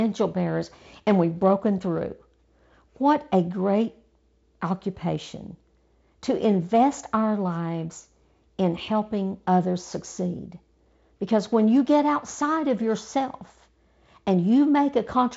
barriers, and we've broken through, what a great occupation to invest our lives in helping others succeed. Because when you get outside of yourself and you make a